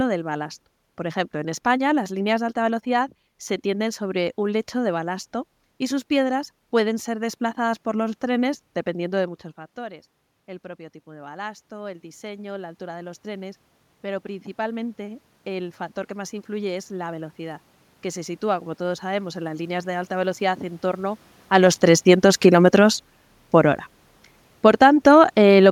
del balasto. Por ejemplo, en España las líneas de alta velocidad se tienden sobre un lecho de balasto y sus piedras pueden ser desplazadas por los trenes dependiendo de muchos factores, el propio tipo de balasto, el diseño, la altura de los trenes, pero principalmente el factor que más influye es la velocidad que se sitúa, como todos sabemos, en las líneas de alta velocidad en torno a los 300 kilómetros por hora. Por tanto, eh, lo